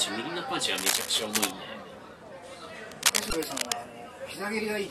手右のパンチがめちゃくちゃ重いんでしかし部さんは膝蹴りがいい